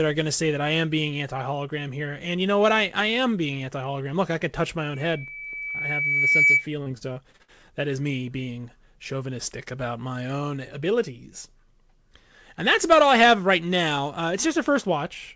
are going to say that I am being anti hologram here. And you know what? I, I am being anti hologram. Look, I can touch my own head. I have the sense of feeling. So that is me being chauvinistic about my own abilities. And that's about all I have right now. Uh, it's just a first watch.